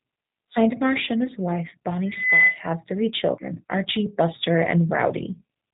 Hindmarsh and his wife Bonnie Scott have three children, Archie, Buster and Rowdie.